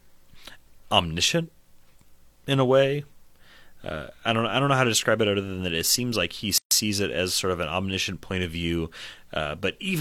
omniscient in a way. Uh, I don't I don't know how to describe it other than that it seems like he sees it as sort of an omniscient point of view, uh, but even